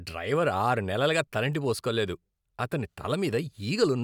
Driver ఆరు నెలలుగా తలంటి పోస్కోలేదు, అతని తల మీద ఈగలున్నాయి.